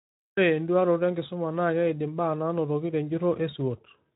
Ore enduaroto enkisuma naa keid imbaa naanotoki te njurro e SWOT.